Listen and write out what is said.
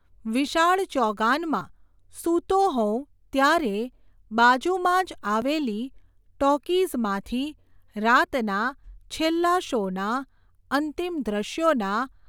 વિશાળ ચોગાનમાં, સૂતો હોઉં, ત્યારે, બાજુમાં જ આવેલી, ટૉકીઝમાંથી, રાતના, છેલ્લા શૉનાં, અંતિમ દશ્યોના,